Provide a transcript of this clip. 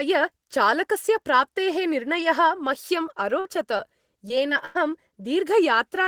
चालकस्य प्राप्तेः निर्णयः मह्यम् अरोचत येन अहं दीर्घयात्रायां